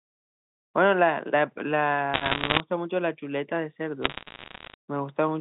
Bueno, la, la, la, a mí me gusta mucho la chuleta de cerdo. Me gusta